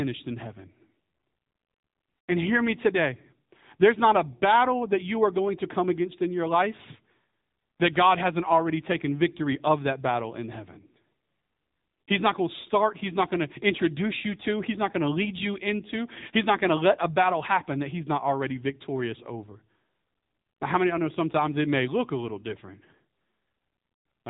finished in heaven. And hear me today there's not a battle that you are going to come against in your life that God hasn't already taken victory of that battle in heaven. He's not going to start. He's not going to introduce you to. He's not going to lead you into. He's not going to let a battle happen that he's not already victorious over. Now, how many of you know sometimes it may look a little different?